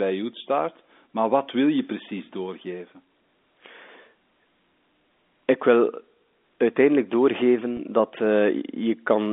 bij Youth Maar wat wil je precies doorgeven? Ik wil uiteindelijk doorgeven dat eh, je kan